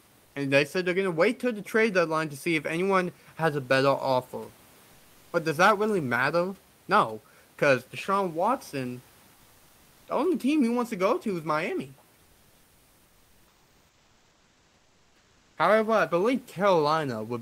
And they said they're going to wait till the trade deadline to see if anyone has a better offer. But does that really matter? No, because Deshaun Watson, the only team he wants to go to is Miami. However, I believe Carolina would